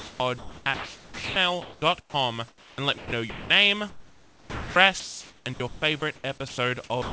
at gmail.com and let me know your name, your address, and your favorite episode of